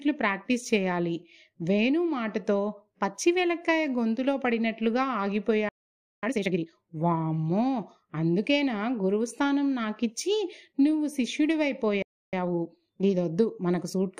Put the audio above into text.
practice చేయాలి వేణు మాటతో పచ్చి వెలక్కాయ గొంతులో పడినట్లుగా ఆగిపోయాడు శేషగిరి వామ్మో అందుకేనా గురువు స్థానం నాకిచ్చి నువ్వు శిష్యుడివైపోయావు ఇదొద్దు మనకు సూట్